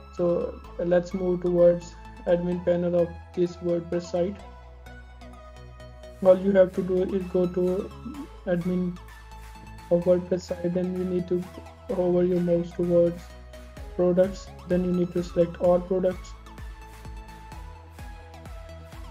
So let's move towards admin panel of this WordPress site all you have to do is go to admin of WordPress site then you need to hover your mouse towards products then you need to select all products